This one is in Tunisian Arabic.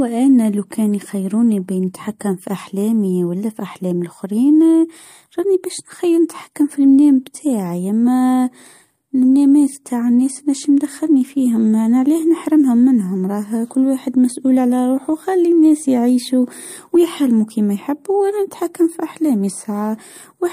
انا لو كان خيروني بنتحكم في احلامي ولا في احلام لخرين راني نتحكم في النام تاعي اماش تاع الناس باش نفهمني فيهم انا ليه نحرمهم منهم راه كل واحد مسؤول على روحو خلي الناس يعيشو ويحلمو كي حبو وانا نتحكم فأحلامي